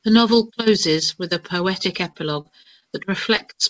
The novel closes with a poetic epilogue that reflects